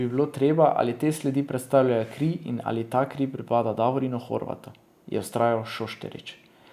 bi bilo treba, ali te sledi predstavljajo kri in ali ta kri pripada Davorinu Horvatu, je vztrajal Šošterič.